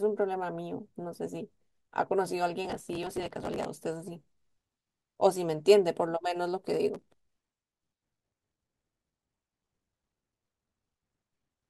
un problema mío. No sé si ha conocido a alguien así o si de casualidad usted es así. O si me entiende por lo menos lo que digo.